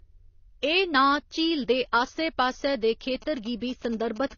एह्‌‌ नांऽ झील दे आस्सै पास्सै दे खेतर गी बी संदर्भित